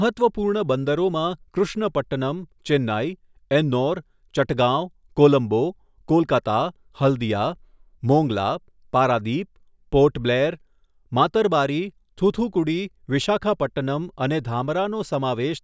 મહત્ત્વપૂર્ણ બંદરોમાં કૃષ્ણપટ્ટનમ, ચેન્નઈ, એન્નોર, ચટગાંવ, કોલંબો, કોલકાતા હલ્દીયા, મોંગલા, પારાદીપ, પોર્ટ બ્લેર, માતરબારી, થૂથુકુડી, વિશાખાપટ્ટનમ અને ધામરાનો સમાવેશ